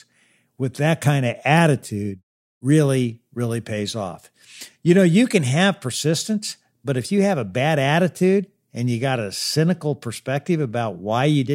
with that kind of attitude really, really pays off. You know, you can have persistence, but if you have a bad attitude and you got a cynical perspective about why you